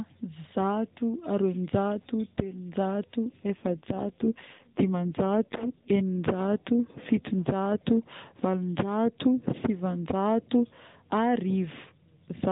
zato, aroanjato, telonjato, efajato, dimanjato, eninjato, fitonjato, valonjato, sivanjato, arivo, zato